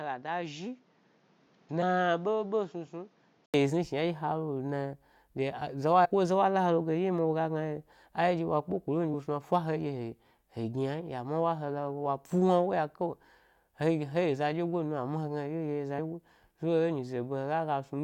hela da zhi, tna ɓeɓe snu snu ke yi zni shna ha lo le dna yna ɗye a, zawa ko za wa la he loge ɗye ma woga gna he, ai ɗye wa kpoko lo nu wo snu a fa he ɗye wa he la loge wa pu wna ewo oya kewe, he ɗye, he yi za ɗye goi nu mamma hegna heɗye ɗye he yi za ɗye goi so e nyize ɓe hega ga snu’